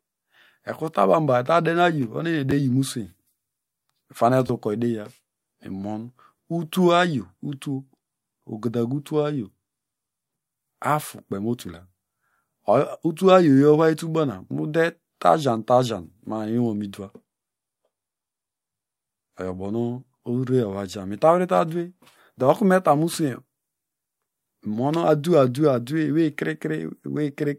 ekrutabana eta denayo ohonu eniedeyimusweiny efanate ukoedeya mimon utwo ayo ogadaga utwo ayo afukpey motula or utroayoyo uvay tulbaman mudey tawzan tawzan ma- a inwiwomidwa oyobon orereyo ovajan mitarrete adiwe do okunu metamusweynyo mimon adue adwe eweykrikri ewekrikri